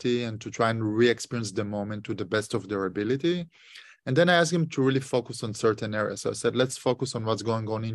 and to try and re-experience the moment to the best of their ability. And then I ask him to really focus on certain areas. So I said, let's focus on what's going on in